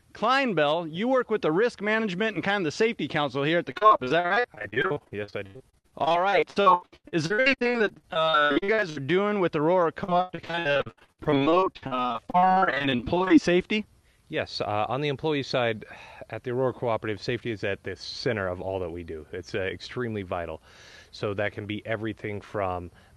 Kleinbell. You work with the risk management and kind of the safety council here at the co-op, is that right? I do. Yes, I do. All right, so is there anything that uh, you guys are doing with Aurora Co-op to kind of promote uh, farmer and employee safety? Yes, uh, on the employee side, at the Aurora Cooperative, safety is at the center of all that we do. It's uh, extremely vital. So that can be everything from